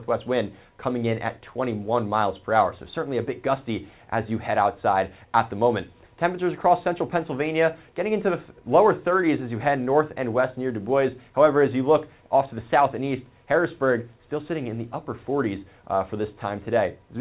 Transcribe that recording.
wind coming in at 21 miles per hour. So certainly a bit gusty as you head outside at the moment. Temperatures across central Pennsylvania getting into the lower 30s as you head north and west near Du Bois. However, as you look off to the south and east, Harrisburg still sitting in the upper 40s uh, for this time today. As we